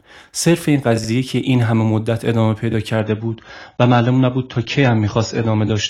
صرف این قضیه که این همه مدت ادامه پیدا کرده بود و معلوم نبود تا کی هم میخواست ادامه داشته